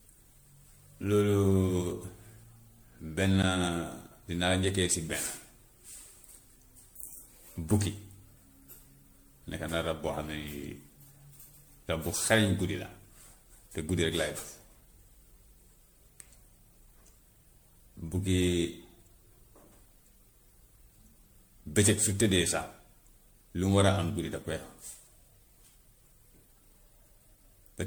Lu benn dinaa njëkkee si benn bukki nekk na rab boo xam ne nii rab bu xarañ guddi la te guddi rek lay dox. Bukki bëccëg su tëddee sax lu mu war a am guddi daf koy am, ba